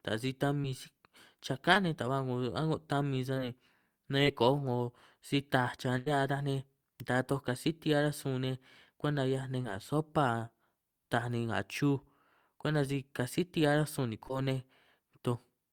ta si tamin siꞌ chaká nej, taj si ba ꞌngo aꞌngo tamin sani naꞌbbe koꞌ ꞌngo si taj cha nihia taj nej, ta toj kasiti araj sun nej kwenta kiꞌhiaj nej nga sopa taaj, ni nga chuj kwenta si kasiti araj sun niko nej toj